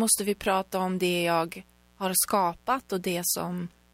måste vi prata om det jag har skapat och det som,